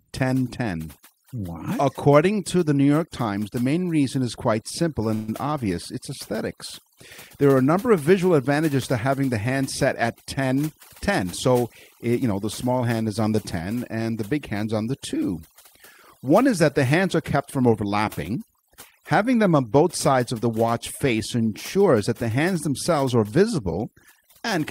1010. What? According to the New York Times, the main reason is quite simple and obvious it's aesthetics. There are a number of visual advantages to having the hand set at 10 10. So, it, you know, the small hand is on the 10 and the big hand's on the 2. One is that the hands are kept from overlapping. Having them on both sides of the watch face ensures that the hands themselves are visible and